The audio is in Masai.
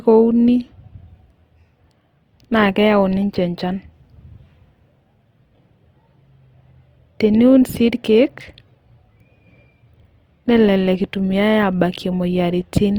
ouni, naa keyau ninche echan. teniun sii irkeek, neleleku itumiae abakie imoyiaritin.